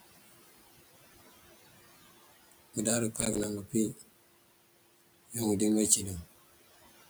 Ngëdarëk kak ná ngëmpí yank dí ngancíndun,